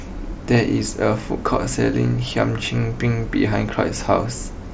there is a food court selling Hum Chim Peng behind Cloyd's house